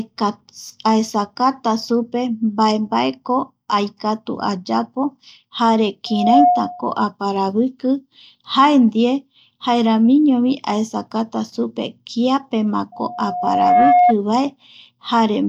aesakata supe mbae mbae ko aikatu ayapo jare kiraitako aparaviki jae ndie jaeramiñovi aesakata supe kiapemakoaparavikivae jare